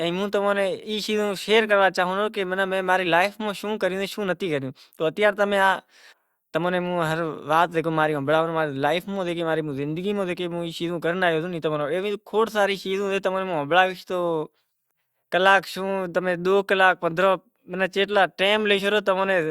ورے اماڑی تھوڑا گھنڑو رسم ہوئے تو وڑے زانڑو پڑے واپسی تو بابا امیں اینے جا وڑے اماں رے رواج میں روٹلو کھورائنڑ لائے منگوائے سیں جیکے اماں کنے بوٹ پہراواے واڑو ہوسے تو میں کھادھیوں تو نیرانے چکر تھیو تو موں۔ موں بیٹھلو تو موں رو ہاڑو سے تو میں بوٹ اتاریو تو تاڑیو ریو تو